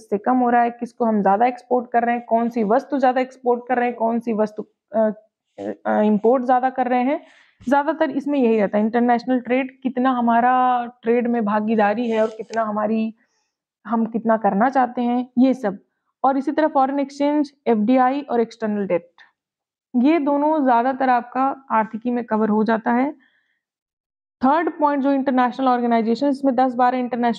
किससे कम हो रहा है किसको हम ज़्यादा एक्सपोर्ट कर रहे हैं कौन सी वस्तु ज़्यादा एक्सपोर्ट कर रहे हैं कौन सी वस्तु इम्पोर्ट ज़्यादा कर रहे हैं ज़्यादातर इसमें यही रहता है इंटरनेशनल ट्रेड कितना हमारा ट्रेड में भागीदारी है और कितना हमारी हम कितना करना चाहते हैं ये सब और इसी तरह फॉरेन एक्सचेंज एफ और एक्सटर्नल डेट ये दोनों ज़्यादातर आपका आर्थिकी में कवर हो जाता है थर्ड पॉइंट जो इंटरनेशनल ऑर्गेनाइजेशन इसमें दस बारह इंटरनेशनल